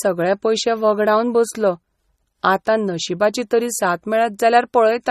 सगळे पयशे व्हगडावन बसलो, आतां नशिबाची तरी साथ मेळत जाल्यार पळयता.